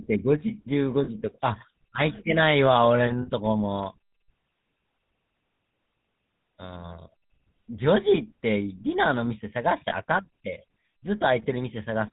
て5時、15時とか、あ、空いてないわ、俺んとこも。うん。4時ってディナーの店探したらあかんって。ずっと空いてる店探さ